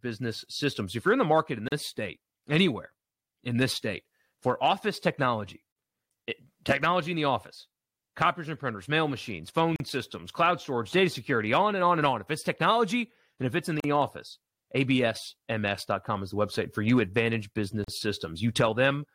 Business Systems. If you're in the market in this state, anywhere in this state, for office technology, eh, technology in the office, copiers and printers, mail machines, phone systems, cloud storage, data security, on and on and on. If it's technology and if it's in the office, absms.com is the website for you, Advantage Business Systems. You tell them